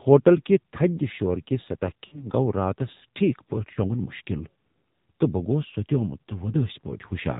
hotel كہِ تھدِ شوركۍ سطح گو راتس ٹھیك پٲٹھۍ شونگُن مُشكِل ، تہٕ بہٕ گوس سوتیومُت تہٕ وودٲسۍ پٲٹھۍ ہُشار